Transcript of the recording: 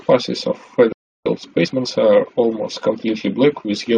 carapaces of adult specimens are almost completely black, with